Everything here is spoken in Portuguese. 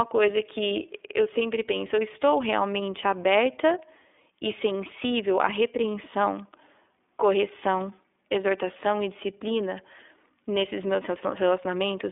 coisa que eu sempre penso, eu estou realmente aberta e sensível à repreensão, correção exortação e disciplina nesses meus relacionamentos,